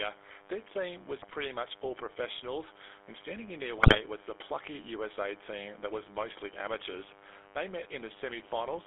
Their team was pretty much all professionals, and standing in their way was the plucky USA team that was mostly amateurs. They met in the semi finals,